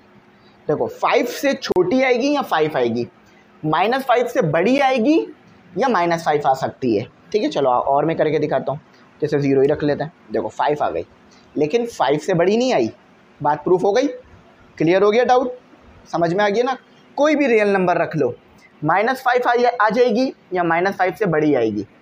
देखो फाइव से छोटी आएगी या फाइव आएगी माइनस फाइव से बड़ी आएगी या माइनस फाइव आ सकती है ठीक है चलो और मैं करके दिखाता हूँ जैसे ज़ीरो ही रख लेते हैं देखो फाइव आ गई लेकिन फाइव से बड़ी नहीं आई बात प्रूफ हो गई क्लियर हो गया डाउट समझ में आ गया ना कोई भी रियल नंबर रख लो माइनस फाइव आ जाएगी या माइनस फाइव से बड़ी आएगी